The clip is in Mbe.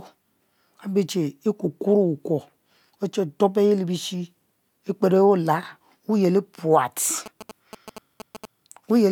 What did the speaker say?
abe che ikuor kuor wukuo iche tuob e'libishi e'che kper e'ola wuyeli puat wuyeh